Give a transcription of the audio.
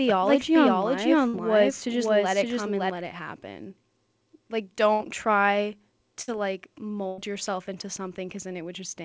like theology on life was to just let it come and let it happen like don't try to like mold yourself into something because then it would just